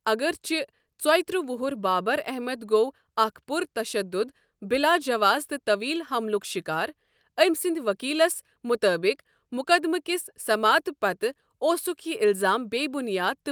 اگرچہِ ژوترٛہ وُہُر بابر احمد گوٚو اکھ پُرتشدُد بلاجواز تہٕ طویل حملُک شکار، أمۍ سٕنٛدِ ؤکیٖلَس مُطٲبِق، مقدمہِ کِس سماعت پتہٕ اوسُکھ یہِ الزام بے بُنیاد تہٕ